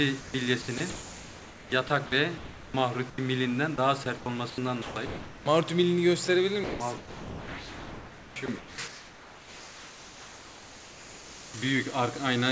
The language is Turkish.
bilyesinin yatak ve mahruti milinden daha sert olmasından dolayı Martumilini gösterebilir miyiz? Martumilini gösterelim. Şimdi. Büyük ark ayna